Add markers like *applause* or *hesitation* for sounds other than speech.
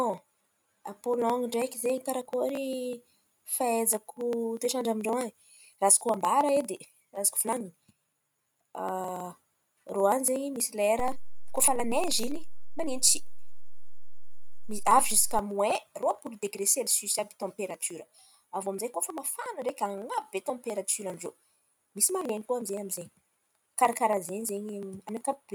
A Pôlôn̈y ndraiky zen̈y, karakôry fahaizako toetrandra amin-drô an̈y? Raha azoko ambara edy, raha azoko volan̈iny; *hesitation* rô an̈y zen̈y misy lera koa fa la neizy in̈y manintsy *hesitation* avy ziska moain rôpolo degre selsisy. Avô aminjay koa fa mafana an̈abo be tamperatioran-drô. Misy malen̈y koa zen̈y amy zen̈y. Kara karàha zen̈y ze amy ny ankapobeany.